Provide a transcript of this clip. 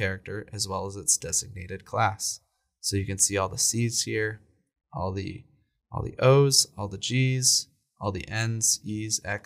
character as well as its designated class. So you can see all the C's here, all the, all the O's, all the G's, all the N's, E's, X,